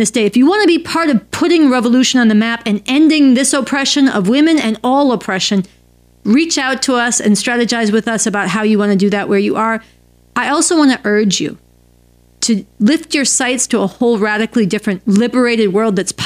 this day, if you want to be part of putting revolution on the map and ending this oppression of women and all oppression, reach out to us and strategize with us about how you want to do that where you are. I also want to urge you to lift your sights to a whole radically different, liberated world that's